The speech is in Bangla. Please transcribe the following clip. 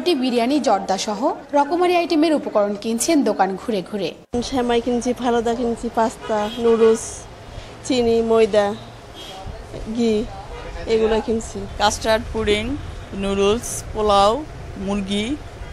বিরিয়ানি জর্দা সহ রকমারি আইটেমের উপকরণ কিনছেন দোকান ঘুরে ঘুরে সেমাই কিনছি ফালুদা কিনছি পাস্তা নুডলস চিনি ময়দা ঘি এগুলো কিনছি কাস্টার্ড পুডিং নুডলস পোলাও মুরগি